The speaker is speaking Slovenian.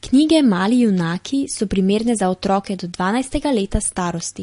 Knjige Mali junaki so primerne za otroke do dvanajstega leta starosti.